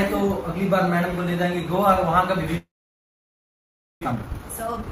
तो अगली बार मैडम को ले जाएंगे गोवा और वहाँ का भी सामने सो so, uh,